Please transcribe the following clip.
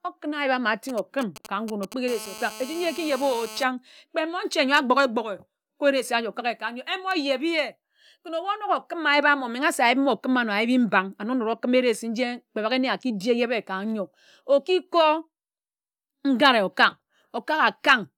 okim ayip ama ati okim ka ngún okpighi eresi okak eji nji aki yeb o chań kpe monche nyor akpoghe ekpoghe óko eresi aji okak ye ka nyo emō yeb-i-ye. kún ebu onōk okim ayip ama omenghe se ayip ma okima ayip-i-mbang and onōd okim eresi nji kpe bagha ene aki edi eyede ka ńyor oki kor ngare okak okāk akan̄g.